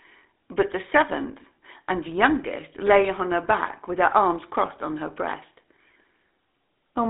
But the seventh and youngest lay on her back with her arms crossed on her breast. Oh,